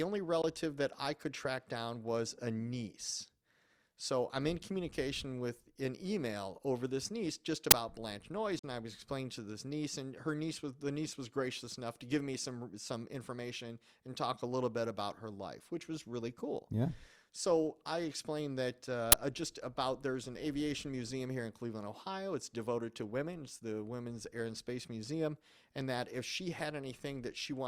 only relative that I could track down was a niece. So I'm in communication with an email over this niece just about Blanche Noyes, and I was explaining to this niece, and her niece was the niece was gracious enough to give me some some information and talk a little bit about her life, which was really cool. Yeah. So I explained that uh, uh, just about there's an aviation museum here in Cleveland, Ohio. It's devoted to women. It's the Women's Air and Space Museum, and that if she had anything that she